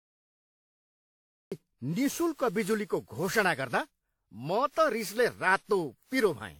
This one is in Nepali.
निःशुल्क बिजुलीको घोषणा गर्दा म त रिसले रातोपिरो भएँ।